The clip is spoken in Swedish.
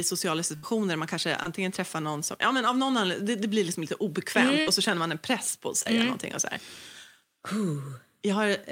sociala situationer. Man kanske antingen träffar någon som... Ja, men av någon anledning, det, det blir liksom lite obekvämt mm. och så känner man en press på att säga mm. någonting. Och så här. Jag har,